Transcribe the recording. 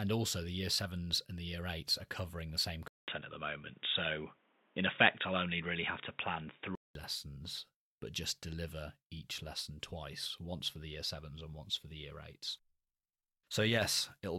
And also, the year sevens and the year eights are covering the same content at the moment. So, in effect, I'll only really have to plan three lessons, but just deliver each lesson twice once for the year sevens and once for the year eights. So, yes, it'll